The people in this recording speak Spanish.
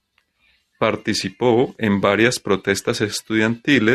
Participó en varias protestas estudiantiles